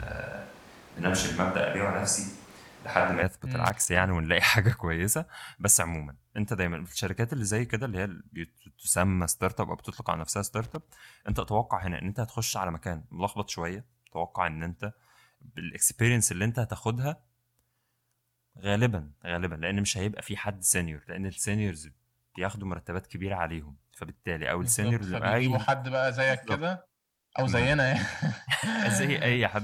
آه بنمشي بمبدا ابيع نفسي لحد ما يثبت مم. العكس يعني ونلاقي حاجه كويسه بس عموما انت دايما الشركات اللي زي كده اللي هي تسمى ستارت اب او بتطلق على نفسها ستارت اب انت اتوقع هنا ان انت هتخش على مكان ملخبط شويه اتوقع ان انت بالاكسبيرينس اللي انت هتاخدها غالبا غالبا لان مش هيبقى في حد سينيور لان السينيورز بياخدوا مرتبات كبيره عليهم فبالتالي او السينيور اللي اي حد بقى زيك كده او زينا يعني. زي اي حد